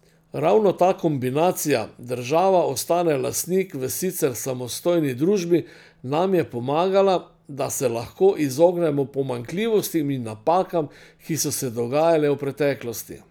Ravno ta kombinacija, država ostane lastnik v sicer samostojni družbi, nam je pomagala, da se lahko izognemo pomanjkljivostim in napakam, ki so se dogajale v preteklosti.